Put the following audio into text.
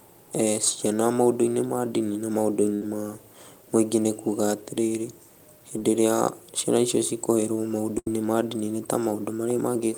ciana maũndũ-inĩ ma ndini na maũndũ-inĩ ma mũingĩ nĩ kuga atĩrĩrĩ, hĩndĩ ĩrĩa ciana icio cikũhoerwo maũndũ-inĩ ma ndini nĩ ta maũndũ marĩa mangĩgĩkorwo